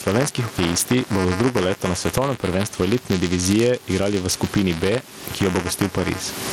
Slovenski hokejisti bodo drugo leto na svetovnem prvenstvu elitne divizije igrali v skupini B, ki jo bo gostil Pariz.